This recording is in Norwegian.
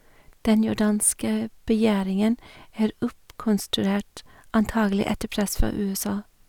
Den jordanske begjæringen er oppkonstruert, antagelig etter press fra USA.